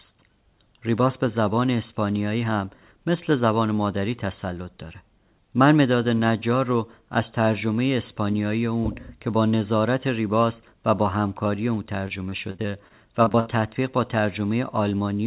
است. ریباس به زبان اسپانیایی هم مثل زبان مادری تسلط داره. من مداد نجار رو از ترجمه اسپانیایی اون که با نظارت ریباس و با همکاری اون ترجمه شده و با تطبیق با ترجمه آلمانی